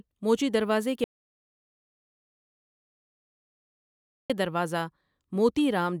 موچی دروازے کے دورازہ موتی رام